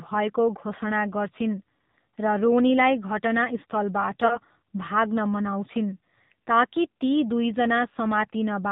भएको घोषणा गर्छिन् र रोनीलाई घटनास्थलबाट भाग्न मनाउँछिन् ताकि ती दुईजना समातिनबाट